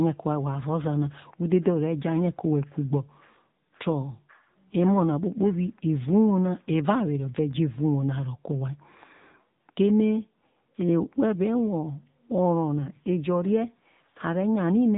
ko owhe avo emo na kpokpobi evao uwo na evawere re jo evao uwo na evawere jo evao uwo na ro ke owhe keme no whe be nwe oro na ejo rie are nya nine